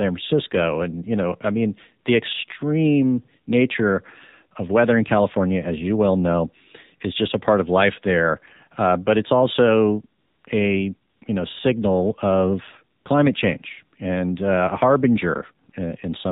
Francisco, and you know, I mean, the extreme nature of weather in California, as you well know, is just a part of life there. Uh, but it's also a you know signal of climate change and uh, a harbinger uh, in